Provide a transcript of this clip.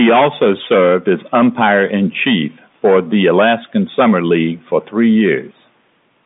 He also served as umpire-in-chief for the Alaskan summer league for three years.